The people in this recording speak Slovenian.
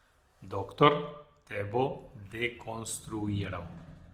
Doktor te bo dekonstruiral.